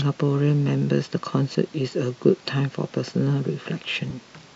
Singaporean members the concert is a good time for personal reflection